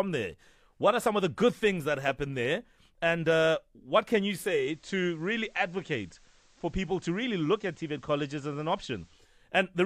there? What are some of the good things that happen there? And uh, what can you say to really advocate for people to really look at TVET colleges as an option? And the